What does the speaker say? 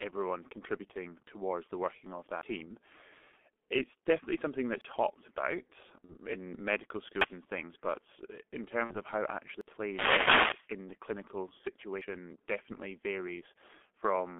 everyone contributing towards the working of that team it's definitely something that's talked about in medical schools and things, but in terms of how it actually plays out in the clinical situation, definitely varies from